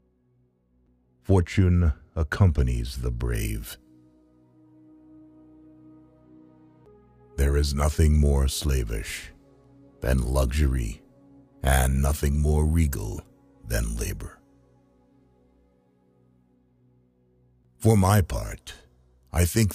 Fortune accompanies the brave There is nothing more slavish than luxury and nothing more regal than labor. For my part, I think